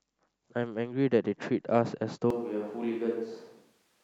I'm angry that they treat us as though we are hooligans